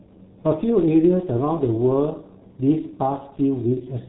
a few areas around the world this past few weeks